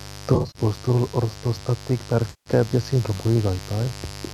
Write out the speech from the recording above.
Tos postural orthostatic tachycardia syndrome kokikoitoo